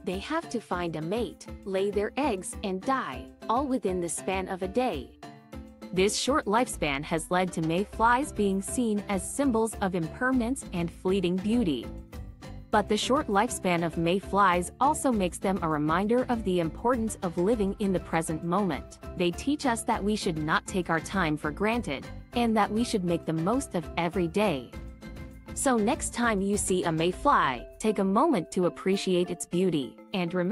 They have to find a mate, lay their eggs, and die, all within the span of a day. This short lifespan has led to mayflies being seen as symbols of impermanence and fleeting beauty. But the short lifespan of mayflies also makes them a reminder of the importance of living in the present moment. They teach us that we should not take our time for granted, and that we should make the most of every day. So next time you see a mayfly, take a moment to appreciate its beauty, and